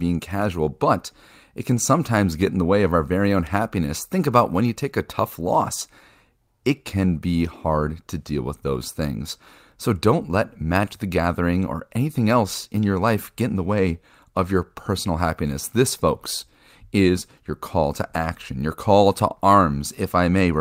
being casual, but it can sometimes get in the way of our very own happiness. Think about when you take a tough loss. It can be hard to deal with those things. So don't let Match the Gathering or anything else in your life get in the way of your personal happiness. This, folks, is your call to action, your call to arms, if I may